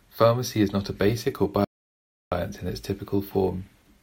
pharmacy is not a basic or science in its typical form.